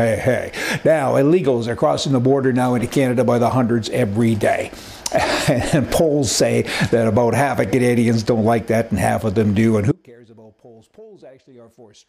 Hey, hey. Now, illegals are crossing the border now into Canada by the hundreds every day and polls say that about half of Canadians don't like that and half of them do. And who